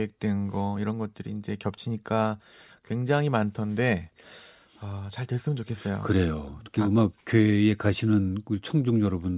계획된 거 이런 것들이 이제 겹치니까 굉장히 많던데 아, 잘 됐으면 좋겠어요. 그래요. 아, 음악회에 가시는 우리 청중